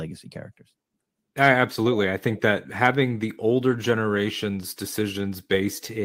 legacy characters. I, absolutely. I think that having the older generation's decisions based